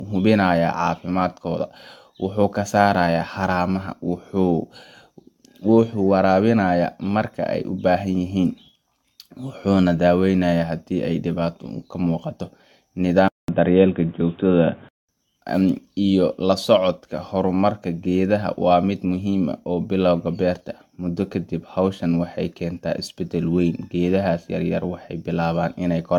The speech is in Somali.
hubinayaa caafimaadkooda, wuxuu ka saarayaa haramaha, wuxuu waraabinayaa marka ay u baahan yihiin, wuxuuna ku daweynayaa haddii ay dhibaato ka muuqato. Nidaamkan daryeel joogto ah iyo la socodka horumarka geedaha waa mid muhiim ah bilowga beerta. Muddo ka dib, hawshan waxay keentaa isbedel weyn. Geedaha yaryar waxay bilaabaan inay